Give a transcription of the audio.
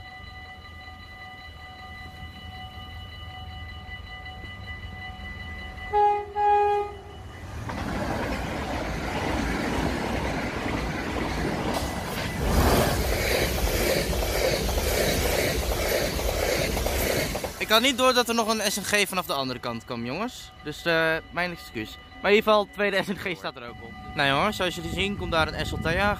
Ik kan niet door dat er nog een SMG vanaf de andere kant kwam, jongens. Dus eh, mijn excuus. Maar in ieder geval, tweede SMG staat er ook op. Nou jongens, zoals jullie zien komt daar een SLT